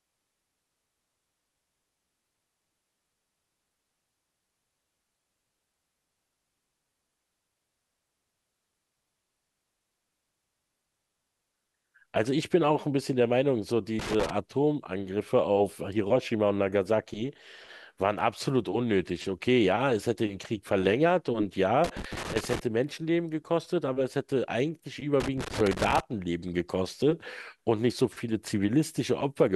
Also ich bin auch ein bisschen der Meinung, so diese Atomangriffe auf Hiroshima und Nagasaki waren absolut unnötig. Okay, ja, es hätte den Krieg verlängert und ja, es hätte Menschenleben gekostet, aber es hätte eigentlich überwiegend Soldatenleben gekostet und nicht so viele zivilistische Opfer